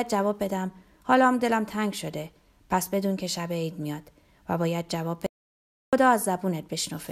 جواب بدم حالا هم دلم تنگ شده پس بدون که شب عید میاد و باید جواب خدا از زبونت بشنفه.